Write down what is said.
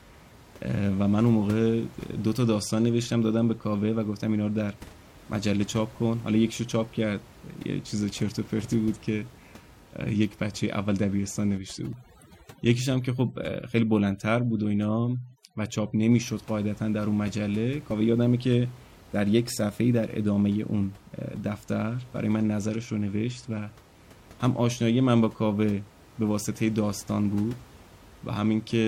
و من اون موقع دو تا داستان نوشتم دادم به کاوه و گفتم اینا رو در مجله چاپ کن حالا یکیشو چاپ کرد یه چیز چرت و پرتی بود که یک بچه اول دبیرستان نوشته بود یکیش هم که خب خیلی بلندتر بود و اینا و چاپ نمیشد قاعدتا در اون مجله کاوه یادمه که در یک صفحه در ادامه اون دفتر برای من نظرش رو نوشت و هم آشنایی من با کاوه به واسطه داستان بود و همین